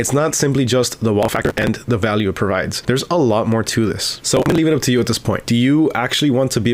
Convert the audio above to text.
It's not simply just the wow factor and the value it provides. There's a lot more to this. So I'm going to leave it up to you at this point. Do you actually want to be